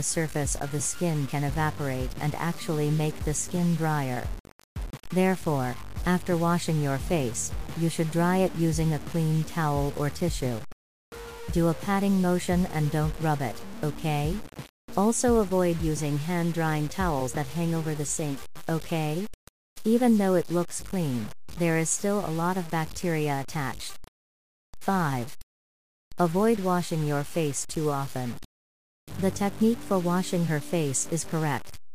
surface of the skin can evaporate and actually make the skin drier. Therefore, after washing your face, you should dry it using a clean towel or tissue. Do a patting motion and don't rub it, okay? Also avoid using hand drying towels that hang over the sink, okay? Even though it looks clean, there is still a lot of bacteria attached. 5. Avoid washing your face too often. The technique for washing her face is correct,